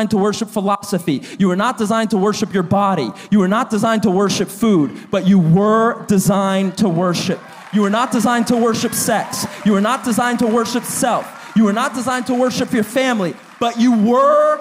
to worship philosophy. You were not designed to worship your body. You were not designed to worship food, but you were designed to worship. You were not designed to worship sex. You were not designed to worship self. You were not designed to worship your family, but you were